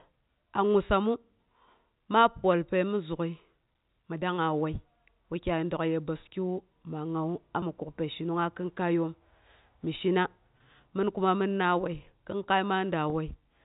A musammu maa pi wal pəi mi zuk'əi, mi dangnga wai, wukyai dək ye bəskiwu maa ngawu, ami kuk pəishinugnga kiɨnkaiyom mi shina, mɨn kuma minna wai, kinkai ma daa wai